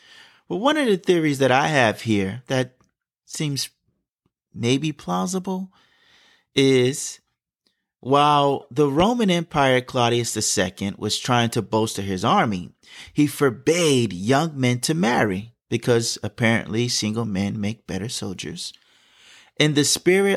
Well, one of the theories that I have here that seems maybe plausible is while the Roman Empire Claudius II was trying to bolster his army, he forbade young men to marry because apparently single men make better soldiers. In the spirit